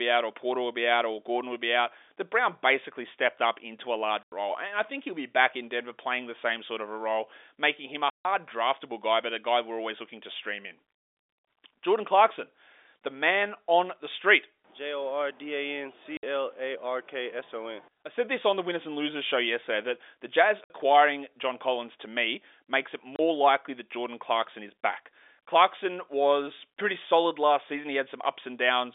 be out, or Porter would be out, or Gordon would be out, that Brown basically stepped up into a larger role. And I think he'll be back in Denver playing the same sort of a role, making him a hard draftable guy, but a guy we're always looking to stream in. Jordan Clarkson, the man on the street. J O R D A N C L A R K S O N. I said this on the Winners and Losers show yesterday that the Jazz acquiring John Collins to me makes it more likely that Jordan Clarkson is back. Clarkson was pretty solid last season. He had some ups and downs